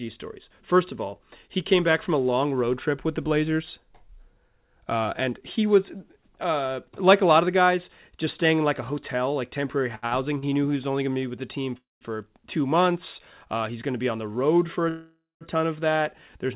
Gee stories. First of all, he came back from a long road trip with the Blazers uh, and he was uh, like a lot of the guys, just staying in like a hotel, like temporary housing. He knew he was only going to be with the team for two months. Uh, he's going to be on the road for a ton of that. There's